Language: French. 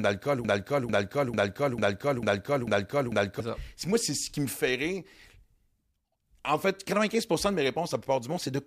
moi, c'est ce qui me fait rire. En fait, 95% de mes réponses à la plupart du monde, c'est de